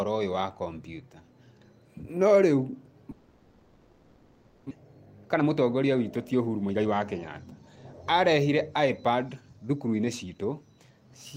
ũhoro ũyũ wa kompiuta. No rĩu, kana mũtongoria witũ ti Ũhuru Mũigai wa Kenyatta, arehire ipad thukuru-inĩ citũ cia